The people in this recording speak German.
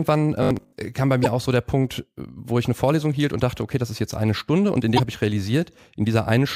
irgendwann ähm, kam bei mir auch so der Punkt, wo ich eine Vorlesung hielt und dachte, okay, das ist jetzt eine Stunde. Und in dem Moment habe ich realisiert, in dieser eine